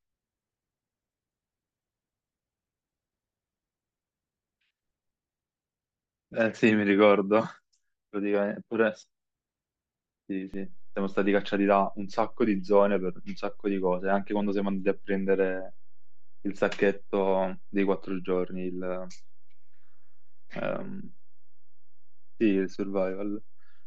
Eh, sì, mi ricordo. Praticamente, pure- Sì, sì. Siamo stati cacciati da un sacco di zone per un sacco di cose, anche quando siamo andati a prendere il sacchetto dei quattro giorni, il, ehm, sì, il survival.